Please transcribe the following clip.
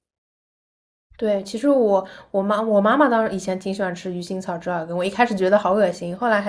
对，其实我我妈我妈妈当时以前挺喜欢吃鱼腥草折耳根，我一开始觉得好恶心，后来还